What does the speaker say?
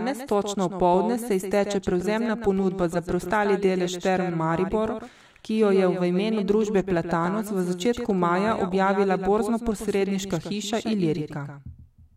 Danes točno opoldne se izteče prevzemna ponudba za preostali delež Term Maribor, ki jo je v imenu družbe Platanus v začetku maja objavila borznoposredniška hiša Ilirika.